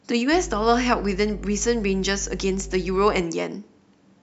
the U S dollar held within recent ranges against the euro and yen